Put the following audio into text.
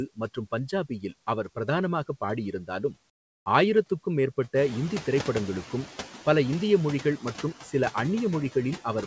மற்றும் பஞ்சாபியில் அவர் பிரதானமாகப் பாடியிருந்தாலும் ஆயிரத்துக்கும் மேற்பட்ட இந்தி திரைப்படங்களுக்கும், பல இந்திய மொழிகள் மற்றும் சில அந்நிய மொழிகளில் அவர்